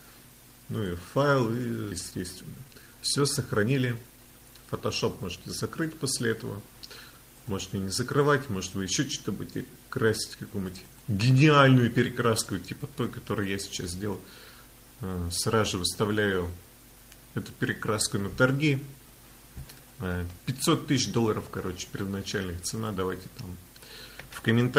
ну и файл, и естественно. Все сохранили. Photoshop можете закрыть после этого. Можете не закрывать, может вы еще что-то будете красить, какую-нибудь гениальную перекраску, типа той, которую я сейчас сделал. Э, сразу же выставляю эту перекраску на торги. 500 э, тысяч долларов, короче, первоначальная цена. Давайте там в комментариях,